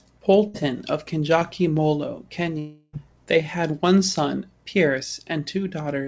Poulton of Kenjockety, Molo, Kenya; they had one son, Piers and two daughters.